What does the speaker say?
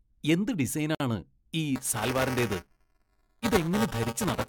എന്ത് ഡിസൈനാണ് ഈ സാല്‍വാറിന്റേത്, ഇതെങ്ങനെ ധരിച്ച് നടക്കും?